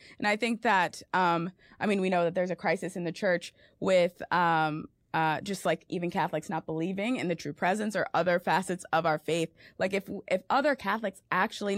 And I think that um I mean we know that there's a crisis in the church with um uh, just like even Catholics not believing in the true presence or other facets of our faith. Like if if other Catholics actually,